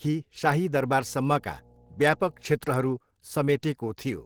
शाही दरबारसम्मका व्यापक क्षेत्रहरू समेटेको थियो।